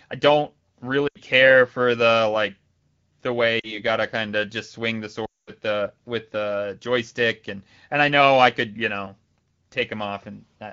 I don't really care for the like the way gotta kind of just swing the sword with the with the joystick and and I know I could you know take them off and I